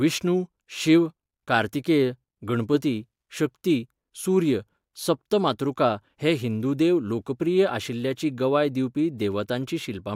विष्णू, शिव, कार्तिकेय, गणपती, शक्ती, सूर्य, सप्त मातृका हे हिंदू देव लोकप्रिय आशिल्ल्याची गवाय दिवपी देवतांचीं शिल्पां